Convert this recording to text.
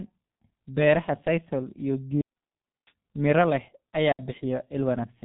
beeraha sisal iyo midho leh ayaa bixiya il wanaagsan